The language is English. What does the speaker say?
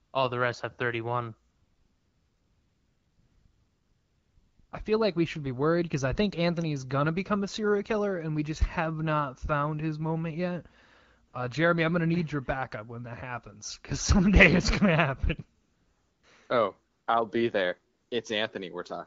All the rest have 31. I feel like we should be worried because I think Anthony is going to become a serial killer and we just have not found his moment yet. Uh, Jeremy, I'm going to need your backup when that happens because someday it's going to happen. Oh, I'll be there it's Anthony we're talking